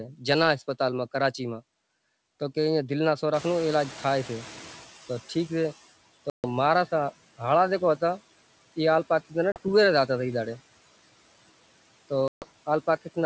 مانڑو ایک بئے ہوئیسیں تو ایک بئے رو کام نتھی، تقریبن لیبر رو کام سے، آٹھ